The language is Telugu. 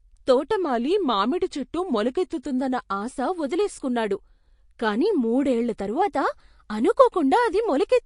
తోటమాలి మామిడి చెట్టు మొలకెత్తుతుందన్న ఆశ వదిలేసుకున్నాడు, కానీ మూడేళ్ళ తరువాత అనుకోకుండా అది మొలకెత్తింది.